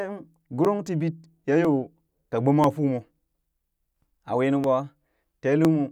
gworong bit ya yoo ka gboma fuu moo a winu ɓwa tee lumu